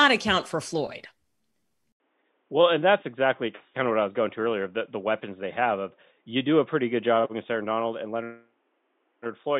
account for Floyd. Well, and that's exactly kind of what I was going to earlier. The, the weapons they have of you do a pretty good job against Aaron Donald, and Leonard Floyd